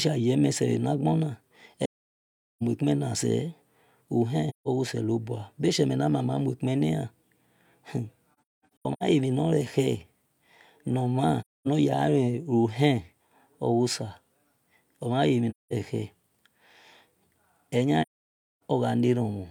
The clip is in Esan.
omhan e mi ni ekhe nor mhan lue mhi nor gho hen ogho sa eyan oghe ne